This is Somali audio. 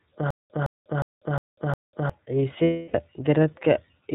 xiisaynta garaadka